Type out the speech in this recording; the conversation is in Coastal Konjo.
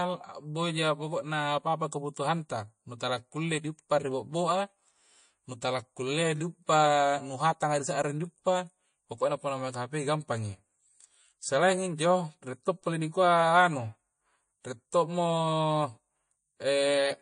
a boja pokokna apapa kebutuhanta nu tala kulle di guppa ri bo'boa nu talla kulle i di uppa nuhatanga di sa'ring di uppa pokokna pole alamat hape gampangi selain injo rie to pole dikua nganu rie to mo e